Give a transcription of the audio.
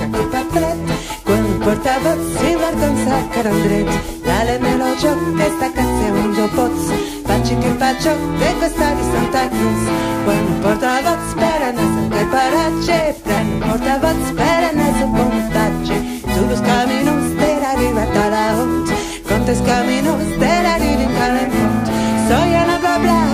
chacota preta Quando portava de celular com sacar andrete Dale melodic esta canção do poz Paci che faccio de questa di Santa Cruz Quando portava de spera nessa preparace Quando portava de spera nessa pompace Tu los caminos de la riva talaot Con tes caminos de la riva in calemont Soy una bla bla